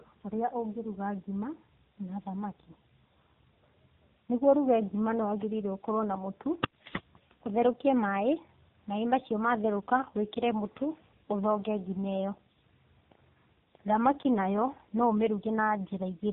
ũrĩa ũngĩruga ngima, na thamaki. Nĩguo ũruge ngima nĩ wagĩrĩirwo gũkorwo na mũtu. Ũtherũkie maĩ, maĩ mau matherũka wĩkĩre mũtu, ũthonge ngima ĩyo. Thamaki nayo no ũmĩruge na njĩra igĩrĩ.